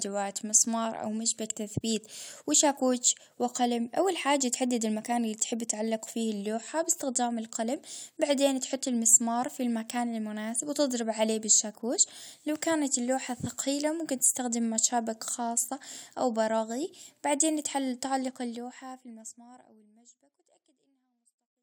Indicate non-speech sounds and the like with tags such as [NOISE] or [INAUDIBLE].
بالجلم [HESITATION] نتقب الحيط بالمتقب، نحط المسامير والخطافات ونعلج اللوحة